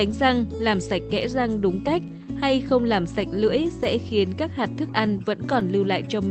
đánh răng, làm sạch kẽ răng đúng cách hay không làm sạch lưỡi sẽ khiến các hạt thức ăn vẫn còn lưu lại trong